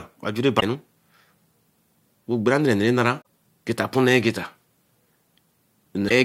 ajuri bainru ogbinanerune nara geta pun egeta innone eh